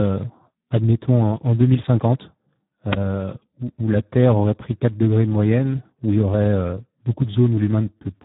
euh, admettons en, 2050, euh, où, la Terre aurait pris 4 degrés de moyenne, où il y aurait beaucoup de zones où l'humain ne peut plus